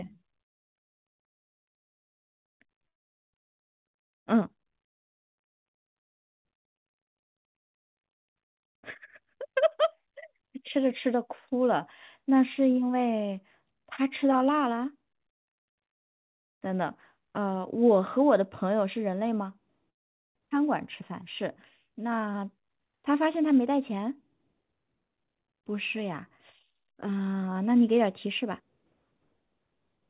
嗯，吃着吃着哭了，那是因为他吃到辣了。等等，呃，我和我的朋友是人类吗？餐馆吃饭是，那他发现他没带钱，不是呀，啊、那你给点儿提示吧。